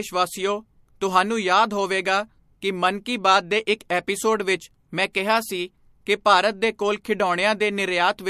ਦੇਸ਼ਵਾਸੀਓ, ਤੁਹਾਨੂੰ ਯਾਦ ਹੋਵੇਗਾ ਕਿ ਮਨ ਕੀ ਬਾਤ ਦੇ ਇੱਕ ਐਪੀਸੋਡ ਵਿੱਚ ਮੈਂ ਕਿਹਾ ਸੀ ਕਿ ਭਾਰਤ ਦੇ ਕੋਲ ਖਿਡੌਣਿਆਂ ਦੇ ਨਿਰਯਾਤ